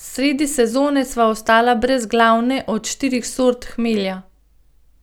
Sredi sezone sva ostala brez glavne od štirih sort hmelja.